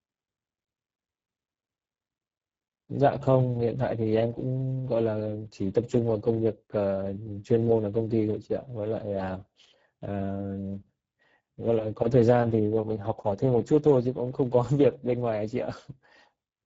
Dạ không, hiện tại thì em cũng gọi là chỉ tập trung vào công việc ờ, chuyên môn ở công ty thôi chị ạ. Với lại là ờ, gọi là có thời gian thì mình học hỏi thêm một chút thôi chứ cũng không có việc bên ngoài ấy chị ạ.